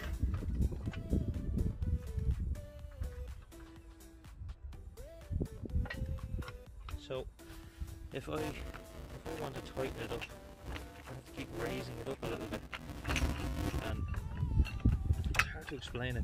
so if I if I want to tighten it up I have to keep raising it up a little bit and it's hard to explain it